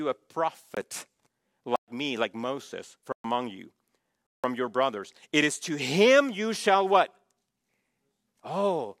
a prophet like me, like Moses, from among you, from your brothers. It is to him you shall what? Oh,